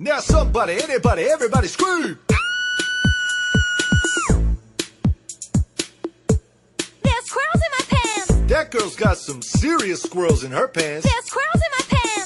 Now somebody, anybody, everybody scream! There's squirrels in my pants! That girl's got some serious squirrels in her pants! There's squirrels in my